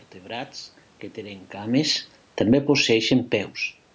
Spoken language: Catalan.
vertebrats que tenen cames també posseeixen peus